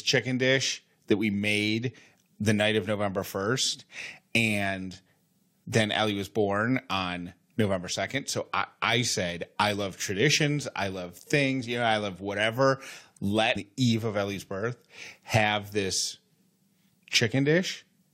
chicken dish that we made the night of November 1st. And then Ellie was born on November 2nd. So I, I said, I love traditions. I love things. You know, I love whatever. Let's the eve of Ellie's birth have this chicken dish.